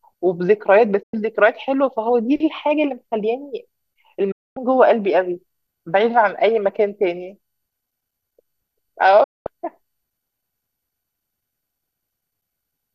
وبذكريات بسيب ذكريات حلوه فهو دي الحاجه اللي مخلياني المكان جوه قلبي قوي بعيد عن اي مكان تاني اروح